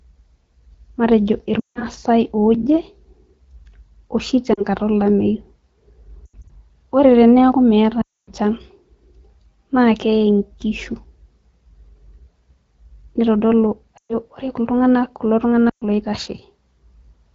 matejo ilmaasae ooje oshi tenkata olameyu. ore teneeku meetae enchan naa keye nkishu, nitodolu ore kulo tunganak loitashe